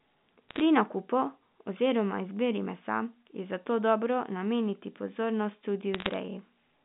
Pri nakupu oziroma izbiri mesa je zato dobro nameniti pozornost tudi vzreji.